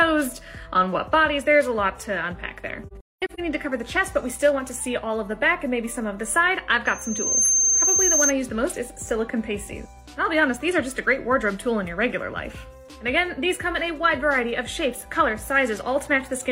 exposed on what bodies. There's a lot to unpack there. But if we need to cover the chest, but we still want to see all of the back and maybe some of the side, I've got some tools. Probably the one I use the most is silicone pasties. And I'll be honest, these are just a great wardrobe tool in your regular life. And again, these come in a wide variety of shapes, colors, sizes, all to match the skin